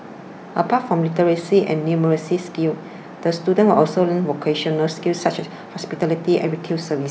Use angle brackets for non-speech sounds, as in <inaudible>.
apart from literacy and numeracy skills the students will also learn vocational skills such <noise> as hospitality and retail servicing